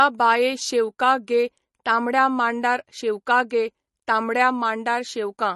बाये शेवका गे तांबड्या मांडार शेवका गे तांबड्या मांडार शेवकां.